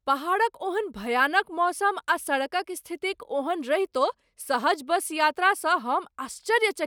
पहाड़क ओहन भयानक मौसम आ सड़कक स्थिति क ओहन रहितो सहज बस यात्रा स हम आश्चर्यचकित